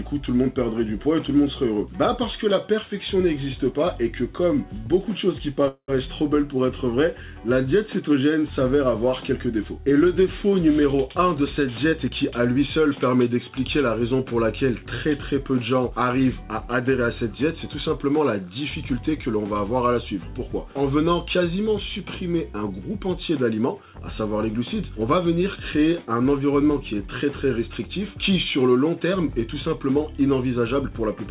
coup tout le monde perdrait du poids et tout le monde serait heureux Bah parce que la perfection n'existe pas et que comme beaucoup de choses qui paraissent trop belles pour être vraies, la diète cétogène s'avère avoir quelques défauts. Et le défaut numéro 1 de cette diète et qui à lui seul permet permet d'expliquer la raison pour laquelle très très peu de gens arrivent à adhérer à cette diète, c'est tout simplement la difficulté que l'on va avoir à la suivre. Pourquoi En venant quasiment supprimer un groupe entier d'aliments, à savoir les glucides, on va venir créer un environnement qui est très très restrictif, qui sur le long terme est tout simplement inenvisageable pour la plupart